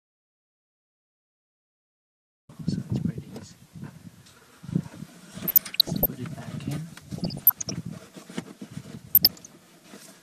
airflow.